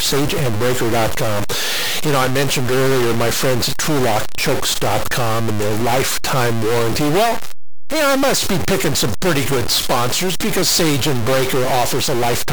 sageandbraker.com. You know, I mentioned earlier my friends at trulockchokes.com and their lifetime warranty. Well, hey, I must be picking some pretty good sponsors because Sage and Braker offers a lifetime